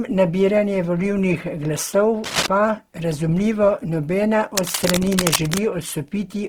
nabiranja volilnih glasov pa, razumljivo, nobena od strani ne želi odstopiti